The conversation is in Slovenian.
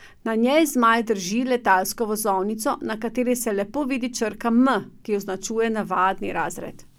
Na njej Zmaj drži letalsko vozovnico, na kateri se lepo vidi črka M, ki označuje navadni razred.